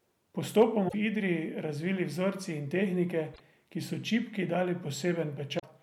Postopoma Idriji razvili vzorci in tehnike, ki so čipki dali poseben pečat.